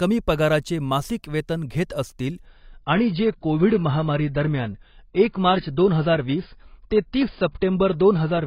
कमी पगाराचे मासिक वेतन घेत असतील आणि जे कोविड महामारी दरम्यान एक मार्च दोन हजार वीस ते तीस सप्टेंबर दोन हजार